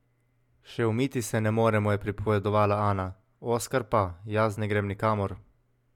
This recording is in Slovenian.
Še umiti se ne moremo,' je pripovedovala Ana, Oskar pa: 'Jaz ne grem nikamor.